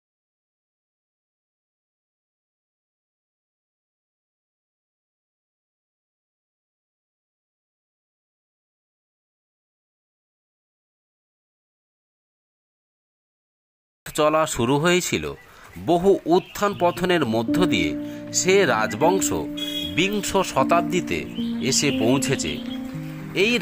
চলা শুরু হয়েছিল বহু উত্থান পথনের মধ্য দিয়ে সে রাজবংশ বিংশ শতাব্দীতে এসে পৌঁছেছে এই